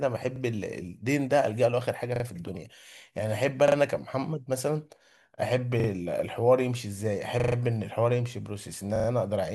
بحب ال- الدين ده ألجأ له اخر حاجة في الدنيا يعني احب انا كمحمد مثلا احب ال- الحوار يمشي ازاي احب ان الحوار يمشي بروسيس ان انا اقدر اعين